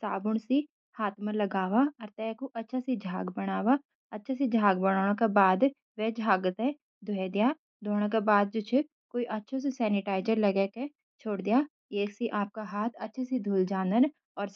साबुन के हाथ म लगवा वैकु अच्छा सी झाग बनावा, अच्छा सी झाग बाणों का बाद वे झाग ते धोई दया, धून का बाद जु छ कोई अछू सी सैनिटाइजर लगाई के छोड़ दया ऐसी आप का हाथ अच्छी सी धुली जां दन और